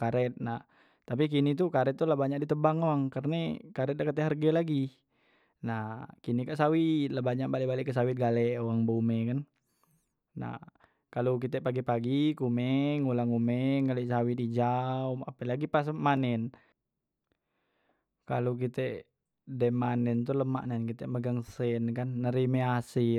karet nah tapi kini tu karet la banyak di tebang wang karne karet dak tek harge lagi nah kini kak sawit la banyak balik balik ke sawit gale wang be umeh kan, nah kalu kite pagi pagi ke humeh, ngulang humeh, ngalih sawit hijau apelagi pas manen, kalu kite dem manen tu lemak nian kan megang sen, nerime